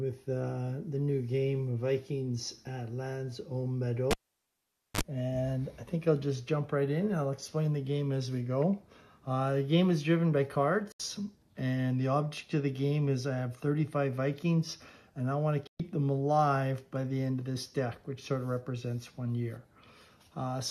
with uh, the new game Vikings at L'Anse Aux Meadow. And I think I'll just jump right in. I'll explain the game as we go. Uh, the game is driven by cards, and the object of the game is I have 35 Vikings, and I want to keep them alive by the end of this deck, which sort of represents one year. Uh, so